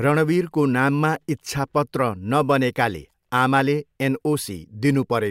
रणवीरको नाममा इच्छापत्र नबनेकाले आमाले एनओसी दिनुपरेको